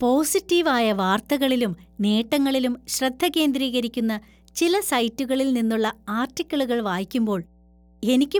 positive ആയ വാർത്തകളിലും, നേട്ടങ്ങളിലും ശ്രദ്ധ കേന്ദ്രീകരിക്കുന്ന ചില സൈറ്റുകളിൽ നിന്നുള്ള ആർട്ടിക്കിളുകൾ വായിക്കുമ്പോൾ എനിക്ക്